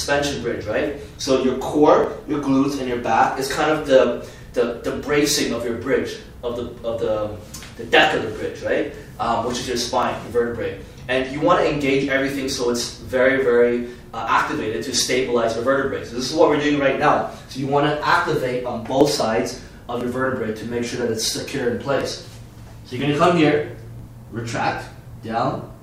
suspension bridge, right? So your core, your glutes, and your back is kind of the, the, the bracing of your bridge, of the, of the, the deck of the bridge, right? Um, which is your spine, your vertebrae. And you want to engage everything so it's very, very uh, activated to stabilize your vertebrae. So this is what we're doing right now. So you want to activate on both sides of your vertebrae to make sure that it's secure in place. So you're gonna come here, retract, down,